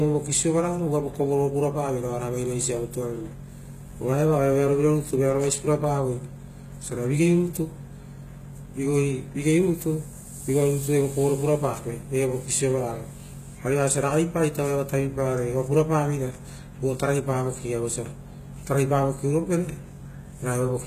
voki sovararo uva evo kovora purapaveira oara vaivai sia vo tuariri eva oaia vearovira rutu, vearo vuisi pura pavoi osio ra vigei rutu vigoa rutu evo kovoro purapapee, evo vokiro sorararo uva ragai pa ita eva oa pura paveira vo tarai pa vokia uropere ra evo